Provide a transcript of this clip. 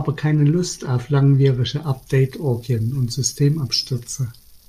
aber keine Lust auf langwierige Update-Orgien und Systemabstürze.